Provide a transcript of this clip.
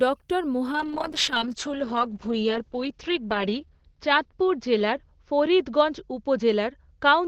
doctor Mohammad Shamsul Haque ভূঁইয়ার পৈতৃক বাড়ি, চাঁদপুর জেলার ফরিদগঞ্জ উপজেলার কাউনিয়া